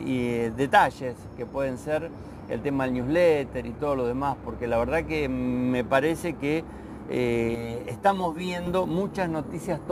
eh, detalles que pueden ser el tema del newsletter y todo lo demás, porque la verdad que me parece que eh, estamos viendo muchas noticias